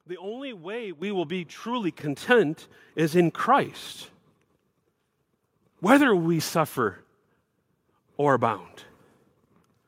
The only way we will be truly content is in Christ, whether we suffer or abound.